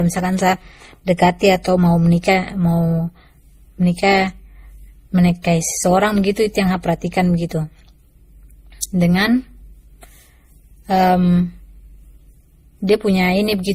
kalo misalkan sa dekati ato mau menikah mau menikah menikahi seseorang begitu itu yang a perhatikan begitu dengan de punya ini begitu